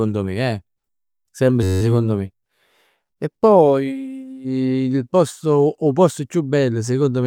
me eh, semp sicondo me. E poi il posto, 'o post chiù bell secondo